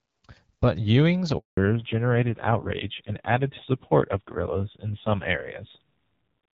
But, Ewing's order generated outrage and added to support of guerrillas in some areas.